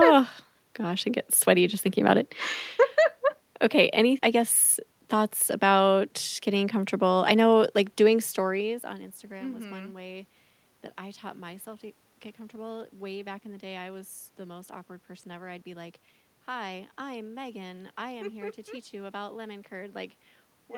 oh gosh, I get sweaty just thinking about it. Okay. Any, I guess, thoughts about getting comfortable? I know like doing stories on Instagram mm-hmm. was one mm-hmm. way that I taught myself to get comfortable. Way back in the day, I was the most awkward person ever. I'd be like, Hi, I'm Megan. I am here to teach you about lemon curd. Like, what?